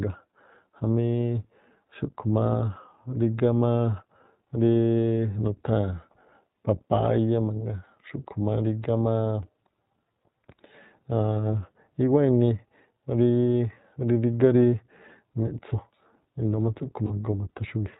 mangaa, jamí xúꞌkhu̱ máá ríí nutháa̱n papáyá mangaa xúꞌkhu̱ má rígá máá i̱ꞌwáꞌ inii ríí rígá rí mi̱ꞌtsu̱. I̱ndóó má tsúꞌkhu̱ ma̱goo ma̱tha̱ xúgi̱.